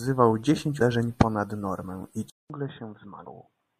dziesięć uderzeń ponad normę i ciągle się wzmagał."